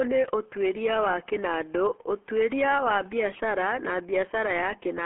nĩ ũtuĩria wa kĩnandũ, ũtuĩria wa biacara, na biacara ya